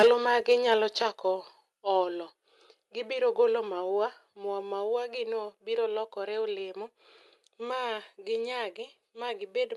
ndalo maginyalo chako olo. Gibiro golo maua, maua gino biro lokore olemo. Ma ginyagi ma gibed